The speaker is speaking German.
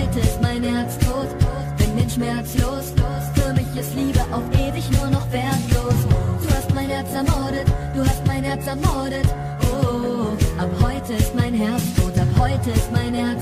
heute ist mein Herz tot, bin den Schmerz los. Für mich ist Liebe auf ewig nur noch wertlos. Du hast mein Herz ermordet, du hast mein Herz ermordet. Oh, ab heute ist mein Herz tot ist mein Herz